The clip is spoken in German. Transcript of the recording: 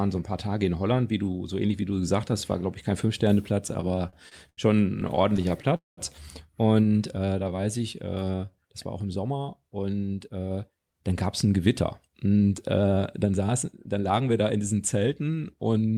waren so ein paar Tage in Holland, wie du, so ähnlich wie du gesagt hast, war, glaube ich, kein Fünf-Sterne-Platz, aber schon ein ordentlicher Platz. Und äh, da weiß ich, äh, das war auch im Sommer und äh, dann gab es ein Gewitter. Und äh, dann saßen, dann lagen wir da in diesen Zelten und